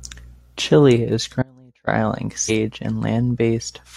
Chile is currently trialling seacage and land-based